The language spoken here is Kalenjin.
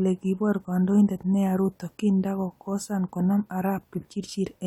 kibor kandoindet neya Ruto kindakosan konam Arap Kipchirchir